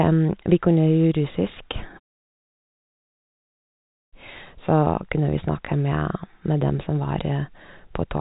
vi kunne jo russisk, Så kunne vi snakke med med dem som var på toget.